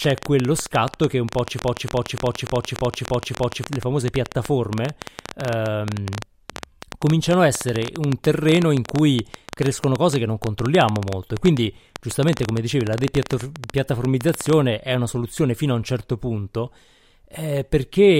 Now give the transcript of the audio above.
c'è quello scatto che un po' ci le famose piattaforme ehm, cominciano a essere un terreno in cui crescono cose che non controlliamo molto e quindi giustamente come dicevi la depiattaformizzazione è una soluzione fino a un certo punto eh, perché